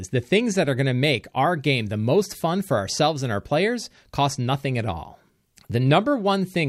the things that are going to make our game the most fun for ourselves and our players cost nothing at all. The number one thing